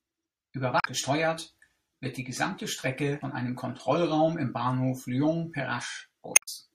Überwacht gesteuert wird die gesamte Strecke von einem Kontrollraum im Bahnhof Lyon-Perrache aus.